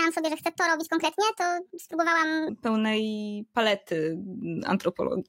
sobie, że chcę to robić konkretnie, to spróbowałam pełnej palety antropologii.